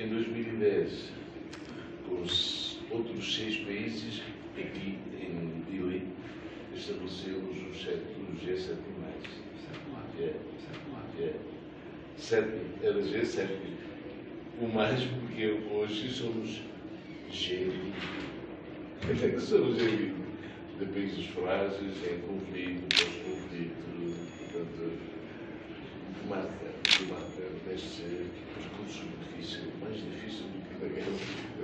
Em 2010, com outros seis países, aqui em Dili, estabelecemos os sete, os G7 mais. É. Sete, era G7. O mais porque hoje somos G20. É reflexão genuína. Depois as frágeis em é conflito, pós-conflito, portanto, marca, marca neste percurso difícil, mais difícil do que da guerra.